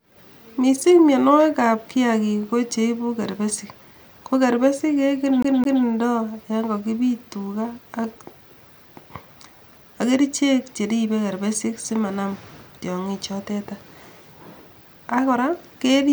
Mising mionwogikab kiagik kocheibu kerbesik, ko kerbesik kekirindo yon kakipit tuga ak kerichek cheribe kerbesik simanam tiongikchoteta, ak kora kerip